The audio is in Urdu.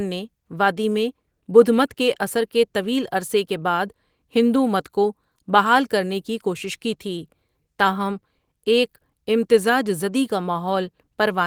نے وادی میں بدھ مت کے اثر کے طویل عرصے کے بعد ہندو مت کو بحال کرنے کی کوشش کی تھی، تاہم، ایک امتزاج زدی کا ماحول پروان